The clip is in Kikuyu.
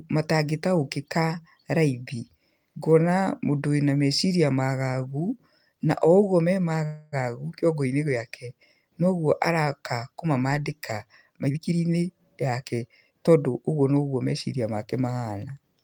matangĩtaũkĩka raithi. Ngona mũndũ wĩna meciiria magagu na o ũgwo me magagu kĩongo-inĩ gĩake, nogwo araka kũmamandĩka maithikiri-inĩ yake tondũ ũgwo nogwo meciria make mahana.